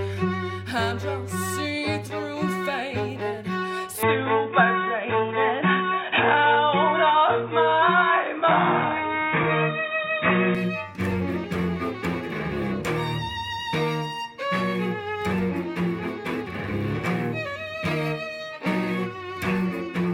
I'm just see through.